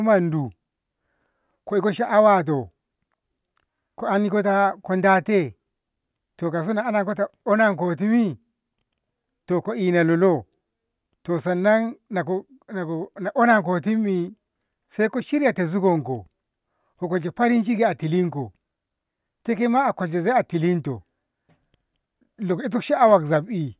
mandu ko iko sha'awato ko ani ta koda te kauso na ananko unankotimi to ko ina lolo sannan nako nako na unakotimmi saiko shiyeti zigonko ko kolshe farin ciki a tilinko tema a kolshe zai a tilinto leko sha'awa zabbi